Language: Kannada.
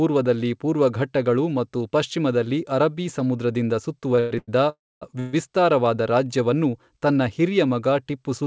ಪೂರ್ವದಲ್ಲಿ ಪೂರ್ವಘಟ್ಟಗಳು ಮತ್ತು ಪಶ್ಚಿಮದಲ್ಲಿ ಅರಬ್ಬೀ ಸಮುದ್ರದಿಂದ ಸುತ್ತುವರಿದ ವಿಸ್ತಾರವಾದ ರಾಜ್ಯವನ್ನು ತನ್ನ ಹಿರಿಯ ಮಗ ಟಿಪ್ಪು